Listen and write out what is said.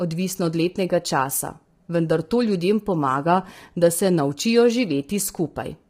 odvisno od letnega časa, vendar to ljudem pomaga, da se naučijo živeti skupaj.